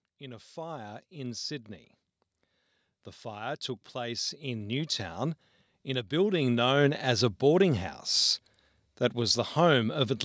in a fire in Sydney. The fire took place in Newtown in a building known as a boarding house that was the home of at